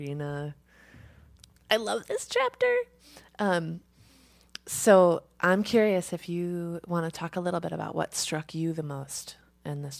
Karina. I love this chapter. Um, so I'm curious if you want to talk a little bit about what struck you the most in this